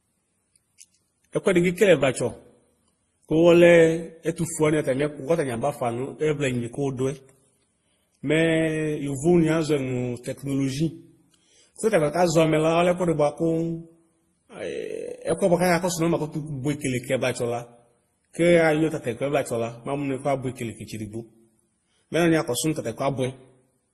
Ɛkʋɛdi kekele ɛvlatsɔ kʋ ɔlɛ ɛtʋfʋɛ wani atamiɛkʋ kʋ atani abafa nʋ ɛvlayinye kʋ wʋdʋɛ mɛ yavo ni azɔɛ nʋ tɛknoloɣi kʋtɛkʋɛ kaza amɛ la ɔlɛ ɛkʋɛdi bʋakʋ ɛkʋɛ bʋakʋ ayakɔ sʋ nʋ ɔnamakʋtʋ bʋekele kɛ ɛvlatsɔ la kɛ ayɔ tatɛkʋ ɛvlatsɔ la mɛ amʋ nʋ ɛkʋɛ abʋɛkele kɛtsedigbo nɛ nɔ niya kɔsʋ nʋ tatɛkʋɛ abʋɛ